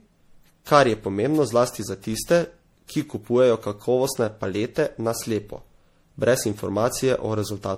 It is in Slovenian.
kar je pomembno zlasti za tiste, ki kupujejo kakovostne palete na slepo, brez informacije o rezultatu